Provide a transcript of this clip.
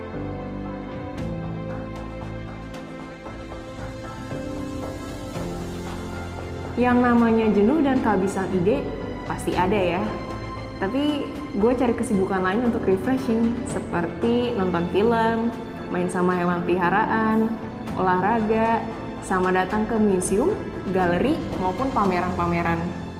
Yang namanya jenuh dan kehabisan ide pasti ada ya. Tapi gue cari kesibukan lain untuk refreshing seperti nonton film, main sama hewan peliharaan, olahraga, sama datang ke museum, galeri, maupun pameran-pameran.